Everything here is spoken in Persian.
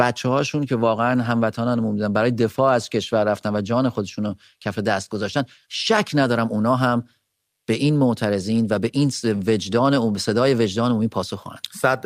بچه هاشون که واقعا هموطنانمون بودن برای دفاع از کشور رفتن و جان خودشون رو کف دست گذاشتن شک ندارم اونا هم به این معترضین و به این وجدان اون صدای وجدان عمومی پاسخ خواهند 100